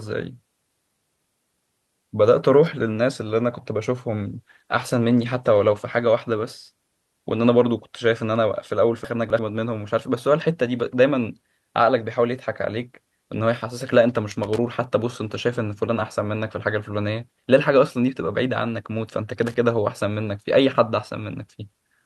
ازاي بدأت أروح للناس اللي أنا كنت بشوفهم أحسن مني حتى ولو في حاجة واحدة بس وإن أنا برضو كنت شايف إن أنا في الأول في الآخر نجمد منهم ومش عارف إيه. بس هو الحتة دي ب- دايما عقلك بيحاول يضحك عليك إن هو يحسسك لا أنت مش مغرور حتى بص أنت شايف إن فلان أحسن منك في الحاجة الفلانية ليه الحاجة أصلا دي بتبقى بعيدة عنك موت فأنت كده كده هو أحسن منك في أي حد أحسن منك فيه